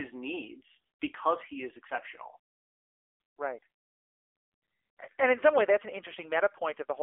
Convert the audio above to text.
his needs because he is exceptional. Right. And in some way, that's an interesting meta point of the whole